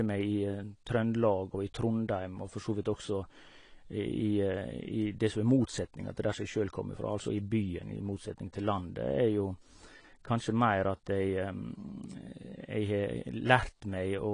meg i Trøndelag og i Trondheim og forsåvidt også i i det som er motsetninga til der som jeg sjøl kommer fra, altså i byen i motsetning til landet, er jo kanskje mer at jeg jeg har lært meg å